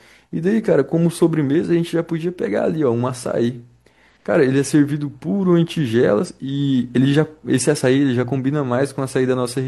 E daí, cara, como sobremesa, a gente já podia pegar ali, ó, um açaí. Cara, ele é servido puro em tigelas e ele já, esse açaí ele já combina mais com o açaí da nossa